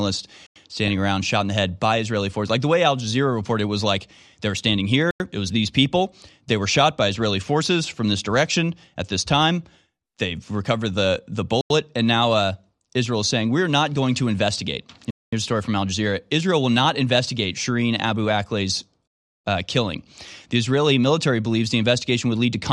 journalists standing around, shot in the head by Israeli forces. Like the way Al Jazeera reported was like they were standing here. It was these people. They were shot by Israeli forces from this direction at this time. They've recovered the the bullet, and now. Uh, Israel is saying, We're not going to investigate. Here's a story from Al Jazeera Israel will not investigate Shireen Abu Akleh's uh, killing. The Israeli military believes the investigation would lead to